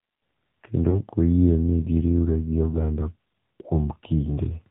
Kendo ok oyie ni giriwre gi oganda kuom kinde.